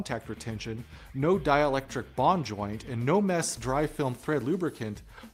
contact retention, no dielectric bond joint, and no mess dry film thread lubricant,